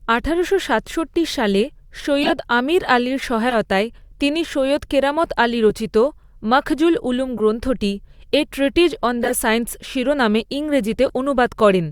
আঠারোশো সাতষট্টি সালে সৈয়দ আমির আলির সহায়তায় তিনি সৈয়দ কেরামত আলি রচিত 'মখজুল উলুম' গ্রন্থটি 'a treatise on the science' শিরোনামে ইংরেজিতে অনুবাদ করেন।